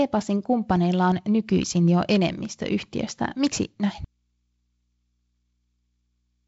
e-passin kumppaneilla on nykyisin jo enemmistö yhtiöstä. Miksi näin? jatkanut